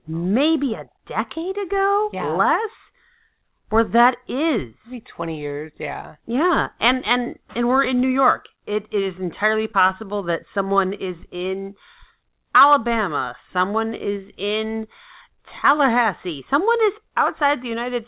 maybe a decade ago, yeah. less, where that is Maybe twenty years. Yeah, yeah, and and and we're in New York. It, it is entirely possible that someone is in Alabama, someone is in Tallahassee, someone is outside the United